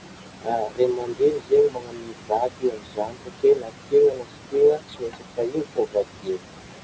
ray aman-dregny zegny magname vady ho agny zagnaka ke na tiagna na tsy tiagna tsy maintsy efa igny fô vadiagna.